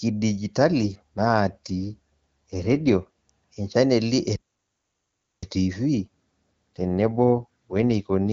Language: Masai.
ekidijitali naati (eradio, inchaneli etivii, tenebo weneikoni